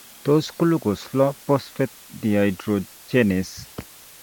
Tos glucose 6 phosphate dehydrogenase